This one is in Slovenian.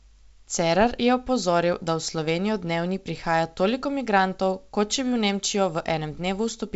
Cerar je opozoril, da v Slovenijo dnevni prihaja toliko migrantov, kot če bi v Nemčijo v enem dnevu vstopilo